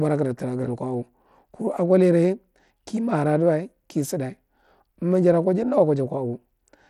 avira kig ta tara, dama gada tukwa a’u kuma akwa lera ye ki mar ade wa, ki sada. Amdan jada kwa janna wakwa ja kwa a’u.